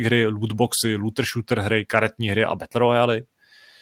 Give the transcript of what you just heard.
hry, lootboxy, looter shooter hry, karetní hry a battle royale?